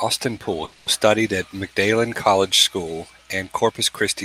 Austin Poole studied at Magdalen College School and Corpus Christi